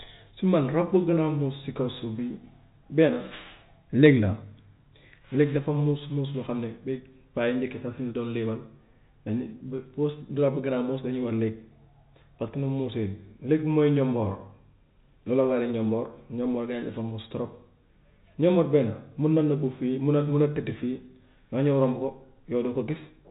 Si man rab bi gën a muus si kaw suuf bi benn lëg la lëg dafa muus moos boo xam ne ba paa yu njëkk yi sax suñu ñu doon léebal dañuy the first rab bu gëg a muus dañuy wax lëg parce que ni mu muusee. Lëg mooy njomboor looloo waral njomboor njomboor gayin dafa muus trop. Njomboor benn mën na nëbbu fii mën na mën na tëdd fii ma ñëw romb ko yow doo ko gis